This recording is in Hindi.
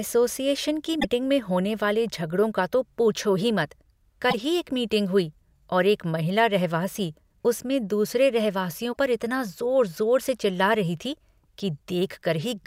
एसोसिएशन की मीटिंग में होने वाले झगड़ों का तो पूछो ही मत। कल ही एक मीटिंग हुई और एक महिला रहवासी उसमें दूसरों रहवासियों पर इतना जोर जोर से चिल्ला रही थी कि देखकर ही